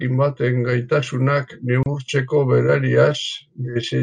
baten gaitasunak neurtzeko berariaz